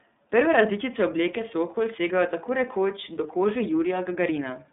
Prve različice obleke Sokol segajo tako rekoč do kože Jurija Gagarina.